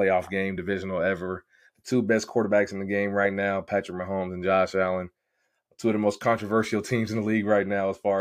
playoff game, divisional ever. The two best quarterbacks in the game right now, Patrick Mahomes and Josh Allen. Two of the most controversial teams in the league right now, as far